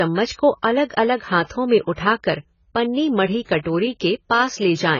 चम्मच को अलग अलग हाथों में उठाकर पन्नी मढ़ी कटोरी के पास ले जाएँ?